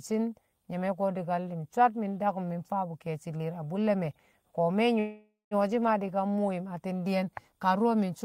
di̱shi̱n nyi̱me̱ ko̱ di̱kan li̱m swad mi̱ ndakṵm mi̱ mfaabṵ ke̱e̱shi̱ li̱i̱r a bṵlle̱ me̱ ko̱ me̱ nyo̱ shi ma di̱ kan mṵṵyi̱m atti̱n di̱ye̱n ka dṵro̱ mi̱